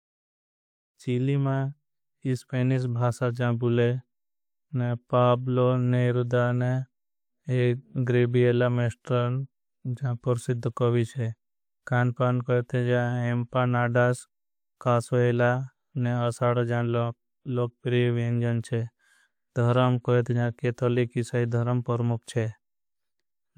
संसक्रति चीली माई इस्पैनिस भासा जान बुले। नेरुदाने एक ग्रेबियेला मेश्टरण जान पूर्शिद कोवी छे। कोईत जान एम्पा नाडास कासवेला ने असाड जान। लोगपरी व्यंजन छे कोईत जान केथोली किसाई। धराम परमुख छे